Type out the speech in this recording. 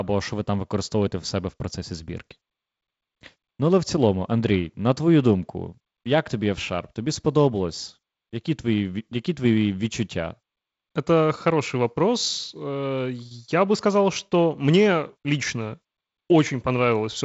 або що ви там використовуєте в себе в процесі збірки. Ну, але в цілому, Андрій, на твою думку, як тобі F-Sharp? Тобі сподобалось? Які твои, які твои відчуття? Это хороший вопрос. Э, я бы сказал, что мне лично очень понравилось все